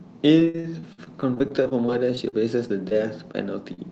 if convicted of murder she faces the death penalty